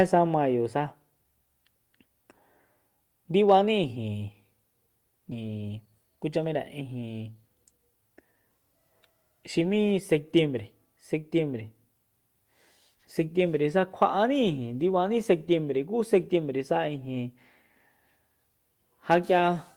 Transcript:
sa mayosa ndibani ijin kucha m'íre ijin xi m'í sectiembre- sectiembre- sectiembresa kjua'áni ndibani sectiembresa ijin ja k'ia